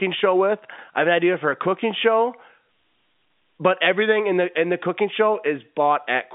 show with. I have an idea for a cooking show, but everything in the in the cooking show is bought at